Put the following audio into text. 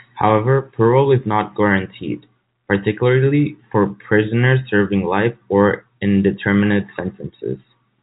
However, parole is not guaranteed, particularly for prisoners serving life or indeterminate sentences.